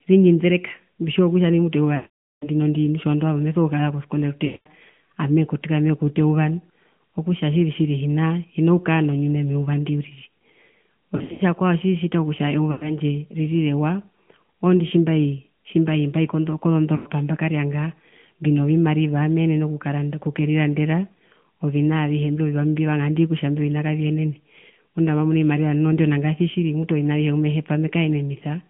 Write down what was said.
rindji ndereka mbitjiwa kutja nai mutu eyuva ndinondi tjoo ndoovazu meso okukaza koskole rutenga ameku uta eyuva okutja tjiri hino okukara nonyune meyuva ndi uriri otji tjakwao tjitjita eyuva randje ririre ewa oondi tjimbai tjimbai kondoropa mba karianga mbino ovimariva meenene okukaranda okukerirandera ovina avihe imbi oviwa mbivanga andii kutja ovina kaviyenene ngunda mbamunu ovimariva ndinondi ondaasi tjiri mutu ovina avihe mbimehepa mekaenenisa